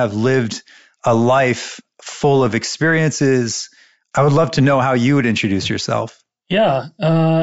have lived a life full of experiences. I would love to know how you would introduce yourself. Yeah. Uh,